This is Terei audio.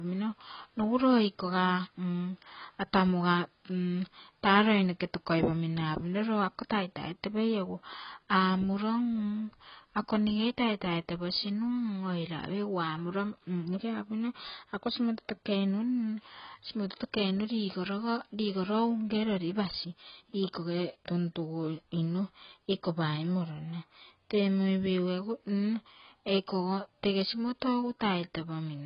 apomino nogu loi koga atamoga taa loi noke tokoipomino apomino lo ako taitai topei egu amuro ako nge taitai toposinu airaui, egu amuro, nge apomino ako simoto, simoto tokoinu ligologe unge tolipasi, ikoge tuntuguinu iko paimorona temuipisu egu eikogo tege simoto egu taitopomino.